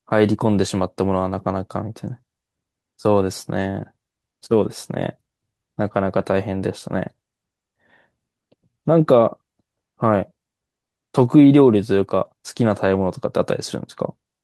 入り込んでしまったものはなかなか、みたいな。そうですね。そうですね。なかなか大変でしたね。なんか、はい、得意料理というか、好きな食べ物とかってあったりするんですか